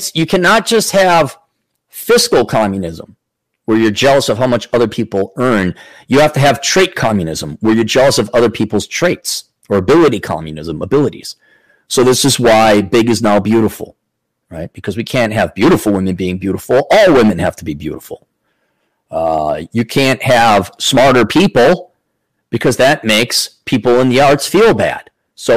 you cannot just have fiscal communism, where you're jealous of how much other people earn, you have to have trait communism, where you're jealous of other people's traits or ability communism, abilities. So this is why big is now beautiful, right? Because we can't have beautiful women being beautiful. All women have to be beautiful. Uh, you can't have smarter people because that makes people in the arts feel bad. So